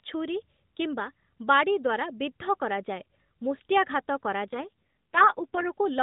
ଛୁରୀ କିମ୍ବା ବାଡ଼ି ଦ୍ୱାରା ବିଦ୍ଧ କରାଯାଏ, ମୁଷ୍ଟ୍ୟାଘାତ କରାଯାଏ, ତା ଉପରକୁ